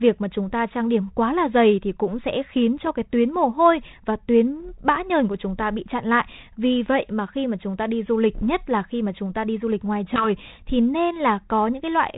việc mà chúng ta trang điểm quá là dày thì cũng sẽ khiến cho cái tuyến mồ hôi và tuyến bã nhờn của chúng ta bị chặn lại. Vì vậy mà khi mà chúng ta đi du lịch, nhất là khi mà chúng ta đi du lịch ngoài trời thì nên là có những cái loại